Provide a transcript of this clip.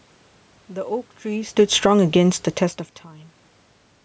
the oak tree stood strong against the test of time